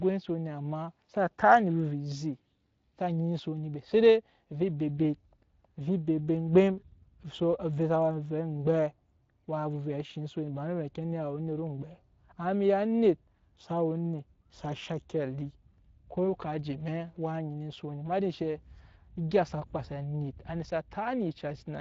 amma tsa taa ne ovɛ-vɛ oze na nyina ensok ni be se de ovɛ ebebet ve ebebet engbem waa vɛ ovɛ a shong onet omgbe ama emiya onet sa onet sa shaki ali ko ka je emɛ waa nyina ensok ni emada enshɛ egya sa kpase anet,-anet sa taa ne eyuca si na